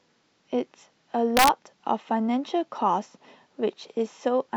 it's A lot of financial cost which is so